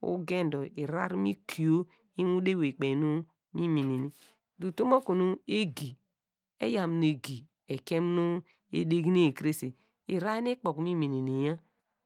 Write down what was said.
ugen dor inorir nu mi kio lnwudu ewey kpe nu nu menene, dor utom okunu egi, eyaw mu nu egi ekie munu edegne krese, lrhar nu lkpe okunu mi meneneya